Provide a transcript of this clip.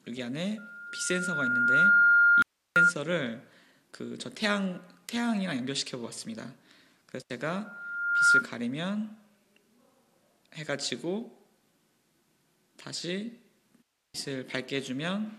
여기 안에 빛 센서가 있는데 이 센서를 그 저 태양 태양이랑 연결시켜 보았습니다. 그래서 제가 빛을 가리면 해가 지고 다시 빛을 밝게 해주면